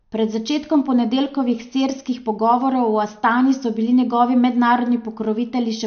Pred začetkom ponedeljkovih sirskih pogovorov v Astani so bili njegovi mednarodni pokrovitelji